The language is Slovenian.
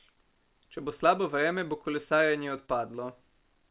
Če bo slabo vreme, bo kolesarjenje odpadlo.